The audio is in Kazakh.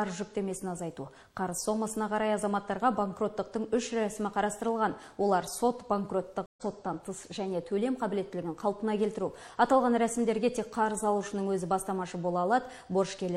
қарыз жүктемесін азайту. Қарыз сомасына қарай азаматтарға банкроттықтың үш рәсімі қарастырылған. Олар сот банкроттығы, соттан тыс және төлем қабілеттілігін қалпына келтіру. Аталған рәсімдерге тек қарыз алушының өзі бастамашы бола алады. Борышкерлер